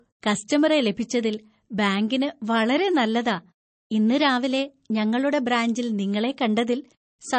കസ്റ്റമറെ ലഭിച്ചതിൽ ബാങ്കിന് വളരെ നല്ലതാ, ഇന്ന് രാവിലെ ഞങ്ങളുടെ ബ്രാഞ്ചിൽ നിങ്ങളെ കണ്ടതിൽ